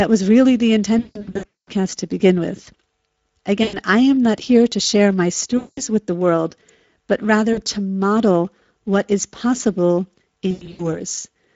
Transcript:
that was really the intention of the podcast to begin with. Again, I am not here to share my stories with the world, but rather to model what is possible in yours.